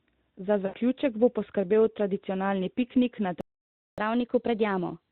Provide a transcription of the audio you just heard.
Za zaključek bo poskrbel tradicionalni piknik na travniku pred jamo.